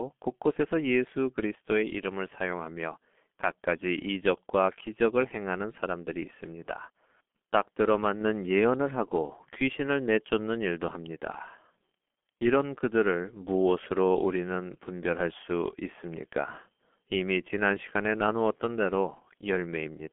곳곳에서 예수 그리스도의 이름을 사용하며 갖가지 이적과 기적을 행하는 사람들이 있습니다. 딱 들어맞는 예언을 하고 귀신을 내쫓는 일도 합니다. 이런 그들을 무엇으로 우리는 분별할 수 있습니까? 이미 지난 시간에 나누었던 대로 열매입니다.